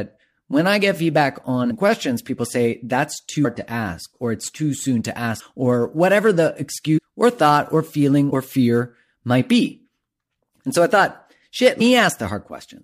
when I get feedback on questions, people say that's too hard to ask, or it's too soon to ask or whatever the excuse or thought or feeling or fear might be. And so I thought, shit, me ask the hard questions.